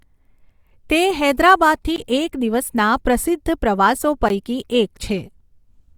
તે હૈદરાબાદથી એક દિવસના પ્રસિદ્ધ પ્રવાસો પૈકી એક છે.